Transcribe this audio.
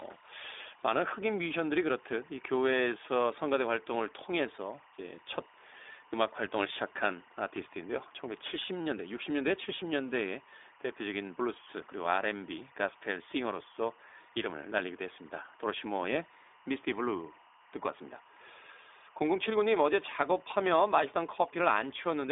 많은 흑인 뮤지션들이 그렇듯 이 교회에서 성가대 활동을 통해서 이제 첫 음악 활동을 시작한 아티스트인데요. 1970년대, 60년대, 70년대의 대표적인 블루스 그리고 R&B, 가스펠 싱어로서 이름을 날리기도 했습니다. 도로시 모어의 미스티 블루. 듣고 왔습니다. 0079님 어제 작업하며 마시던 커피를 안 치웠는데